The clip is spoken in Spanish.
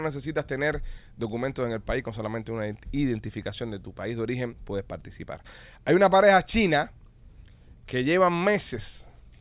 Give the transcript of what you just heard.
necesitas tener documentos en el país, con solamente una identificación de tu país de origen puedes participar. Hay una pareja china que llevan meses,